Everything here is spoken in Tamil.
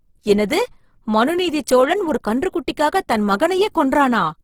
என்னது மனுநீதிச் சோழன் ஒரு கன்றுக்குட்டிக்காக தன் மகனையே கொன்றானா!